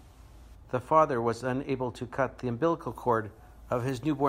The father was unable to cut the umbilical cord of his newborn